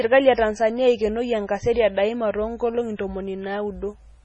serikali e Tanzania eikenoyie enkaseti e Daima tonkolongi 90.